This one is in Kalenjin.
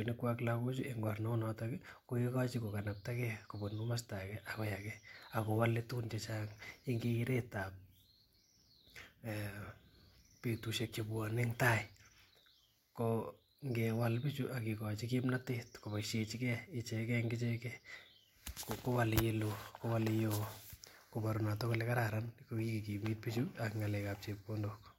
kwak kwa lagochu kokanaptage en keretab betusiek choton ko ngewal bichu akikochi kimnatet kobsishechi ke icheken en icheken kowale yeloo kobaru noto kole kararan yeikimit bichu ak ng'alekab chebkondok.